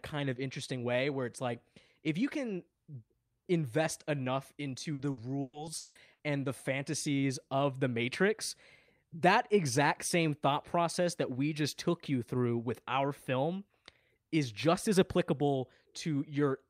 kind of interesting way where it's like if you can invest enough into the rules and the fantasies of the matrix that exact same thought process that we just took you through with our film is just as applicable to your